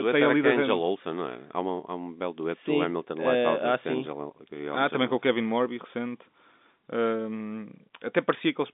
dueto tem ali Angel Olsen, não é? Há, uma, há um belo dueto sim, do Hamilton Lighthouse uh, ah, Angel ah, também com o Kevin Morby, recente. Um, até parecia que eles